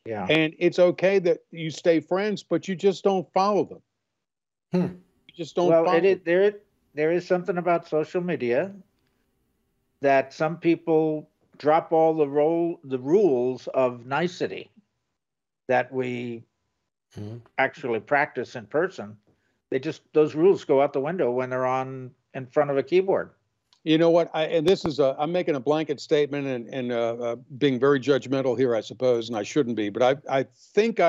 Yeah. And it's okay that you stay friends, but you just don't follow them. Hmm. You just don't well, follow it, there, there is something about social media that some people drop all the role the rules of nicety that we mm-hmm. actually practice in person they just those rules go out the window when they're on in front of a keyboard you know what I, and this is a i'm making a blanket statement and, and uh, uh, being very judgmental here i suppose and i shouldn't be but I, I think i